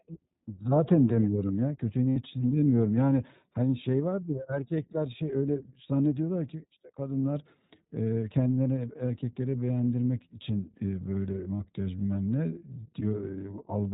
zaten demiyorum ya. Kötü niyet için demiyorum. Yani hani şey vardı ya erkekler şey öyle zannediyorlar ki işte kadınlar e, kendilerine erkeklere beğendirmek için e, böyle makyaj bilmem ne diyor e, algısı